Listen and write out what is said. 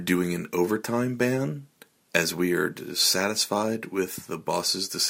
doing an overtime ban as we are dissatisfied with the boss'